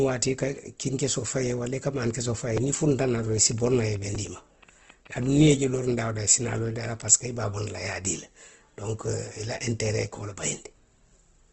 waati i ka kini kesoo fayi i ye waraŋ i ka maani kesoo fayi i ye, niŋ i funtitanaŋ reki i se borinaŋ i ye benduu i ma. Aduŋ niŋ i je looriŋ daa woo daa. i se naa loo i daala parisiko i be a bondi la i ye a dii i la. Donku i la interee i ka wo le bayindi.